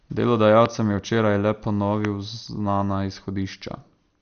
Delodajalcem je včeraj le ponovil znana izhodišča.